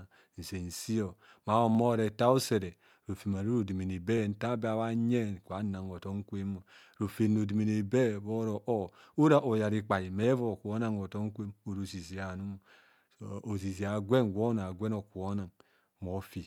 nzensio ma ohumoretor a'usere rofem ahara rodemene be nta be bhange nka nan hotom kwem rofem rodemene be bhoro o'ora oyar ikpai me voi oko nan hotom kwem ora ozizia anum ozizia agwen gwonno agwen oko na mofi